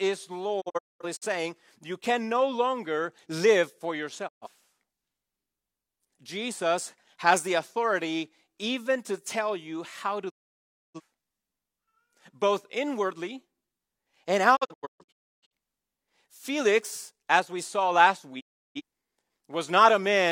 is Lord, Paul is saying, you can no longer live for yourself. Jesus has the authority even to tell you how to both inwardly and outwardly. Felix, as we saw last week, was not a man